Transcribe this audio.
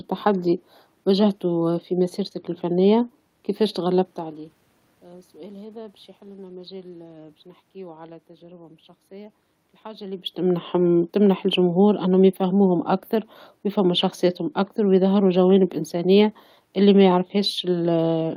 اللي ألهمه وشنو الصعوبات اللي واجهها. نسأله عن مشاريع مستقبلية وأفكاره الجديدة. الهدف هو تقديم صورة شاملة لجمهوره وخلط بين الجوانب الشخصية والمهنية. هاكا نكون قدمت محتوى